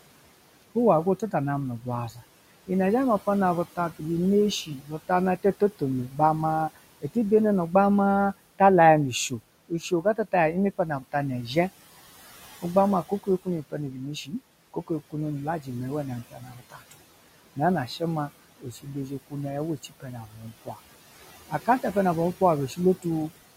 huyegotu taname nu vaza, irine zhe nu plana bu tabu bu neshi buta ti zhito tono nugbama eti beni nua gbamaa ta laya nushi, bama etibeni nua gbamaa ta laya musho gatata ime pariabu tana zhe ugba ma aka ko yoku no nu piana mewe ni piana bu